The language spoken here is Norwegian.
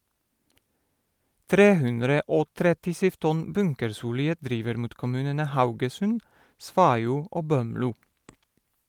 337 tonn bunkersolje driver mot kommunene Haugesund, Sveio og Bømlo.